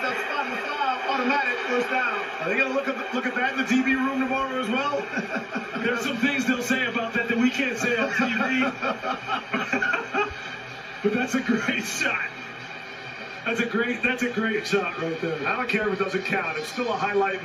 out spot in the five, automatic first down. Are they going to look at look at that in the DB room tomorrow as well? There's some things they'll say about that that we can't say on TV. But that's a great shot. That's a great that's a great shot right there. I don't care if it doesn't count. It's still a highlight in